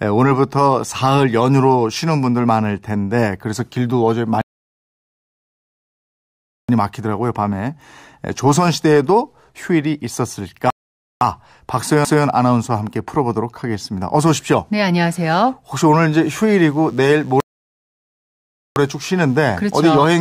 예, 오늘부터 사흘 연휴로 쉬는 분들 많을 텐데 그래서 길도 어제 많이 막히더라고요 밤에 예, 조선시대에도 휴일이 있었을까 박소연 아나운서와 함께 풀어보도록 하겠습니다. 어서 오십시오. 네 안녕하세요. 혹시 오늘 이제 휴일이고 내일 모레 쭉 쉬는데 그렇죠. 어디 여행 계획이